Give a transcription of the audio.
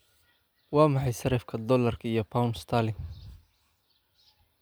waa maxay sarifka dollarka iyo pound sterling